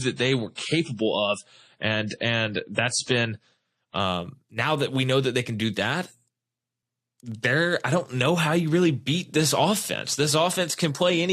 that they were capable of. And and that's been um, now that we know that they can do that, there I don't know how you really beat this offense. This offense can play any